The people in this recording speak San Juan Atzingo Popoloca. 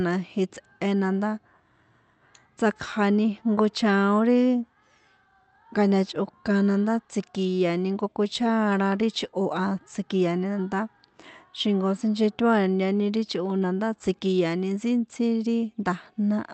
na itsꞌe na ndá tsakjani jnko chaon ri kantachꞌokan na ndá tsi̱kia̱ni jnko cuchara ri chꞌo a tsi̱kia̱ni ndá xi̱nko sinchetuàña ri chꞌo na ndá tsi̱kia̱ni ntsíntsíi ri